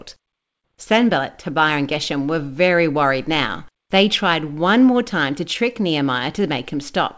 Sanballat, Tobiah, and Geshem were very worried now. They tried one more time to trick Nehemiah to make him stop.